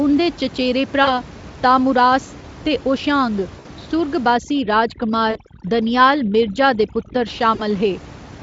उं'दे चचेरे भ्राऽ ताहमुरास ते होशांग, सुरगबासी राजकमार दनियाल मिर्जा दे पुत्तर शामल हे।